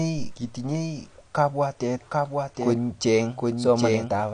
kitinyei kabwatet kocheny